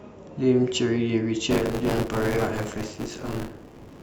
Lim Cherng Yih Richard Leon Perera and Francis Ng